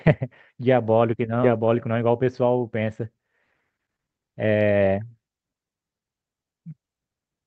diabólico, não. Diabólico não, igual o pessoal pensa. É,